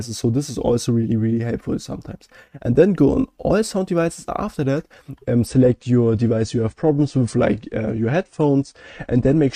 So this is also really, really helpful sometimes. And then go on all sound devices after that, um, select your device you have problems with like uh, your headphones and then make